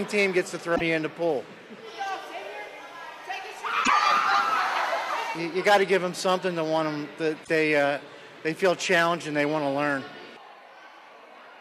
team gets to throw me in the pool. you, you got to give them something to want them that, they uh, they feel challenged and they want to learn.